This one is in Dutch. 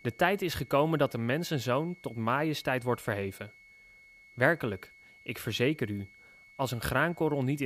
De tijd is gekomen dat de mensenzoon tot majesteit wordt verheven. Werkelijk, ik verzeker u, als een graankorrel niet